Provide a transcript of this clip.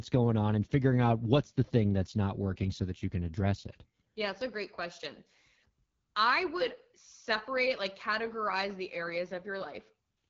going on and figuring out what's the thing that's not working so that you can address it? Yeah, it's a great question. I would separate, like categorize the areas of your life